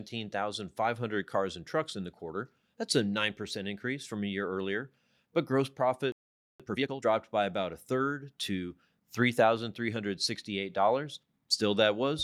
117,500 cars and trucks in the quarter. That's a 9% increase from a year earlier, but gross profit per vehicle dropped by about a third to $3,368. Still, that was